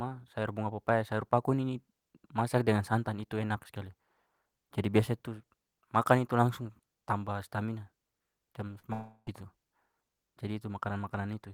sama sayur bunga pepaya. Sayur paku ni masak dengan santan itu enak sekali. Jadi biasa tu makan itu langsung tambah stamina. Macam semangat begitu. Jadi itu makanan-makanan itu.